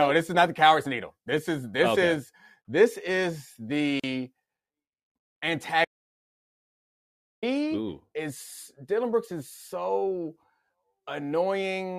No, this is not the coward's needle. This is this okay. is this is the antagonist He Ooh. is Dillon Brooks is so annoying